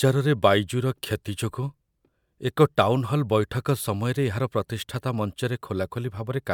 ବଜାରରେ ବାଇଜୁର କ୍ଷତି ଯୋଗୁଁ ଏକ ଟାଉନ୍‌ହଲ୍‌ ବୈଠକ ସମୟରେ ଏହାର ପ୍ରତିଷ୍ଠାତା ମଞ୍ଚରେ ଖୋଲାଖୋଲି ଭାବରେ